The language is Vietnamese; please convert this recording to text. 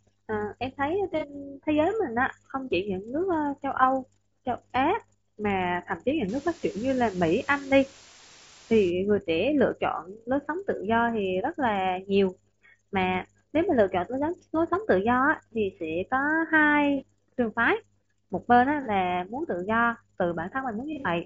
à, em thấy trên thế giới mình á không chỉ những nước ờ, châu Âu châu Á mà thậm chí những nước phát triển như là Mỹ Anh đi thì người trẻ lựa chọn lối sống tự do thì rất là nhiều mà nếu mà lựa chọn lối sống, lối sống tự do á, thì sẽ có hai trường phái một bên á, là muốn tự do từ bản thân mình muốn như vậy